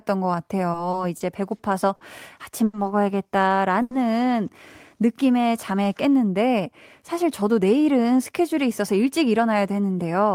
것 같아요. 이제 배고파서 아침 먹어야겠다라는 느낌에 잠에 깼는데 사실 저도 내일은 스케줄이 있어서 일찍 일어나야 되는데요.